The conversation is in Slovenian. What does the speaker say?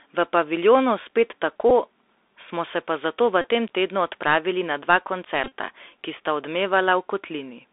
V paviljonu spet tako, Smo se pa zato v tem tednu odpravili na dva koncerta, ki sta odmevala v kotlini.